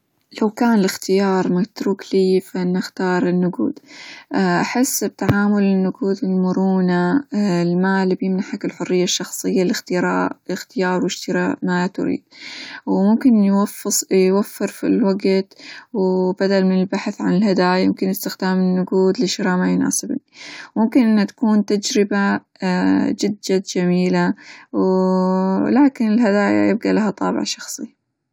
لو كان الإختيار متروك لي فأنا أختار النقود أحس بتعامل النقود المرونة، المال بيمنحك الحرية الشخصية -لإخترا- لإختيار، وإشتراء ما تريد، وممكن -يوفص- يوفر في الوقت، وبدل من البحث عن الهدايا، يمكن استخدام النقود لشراء ما يناسبني، ممكن إنها تكون تجربة جد جد جميلة، ولكن الهدايا يبقى لها طابع شخصي.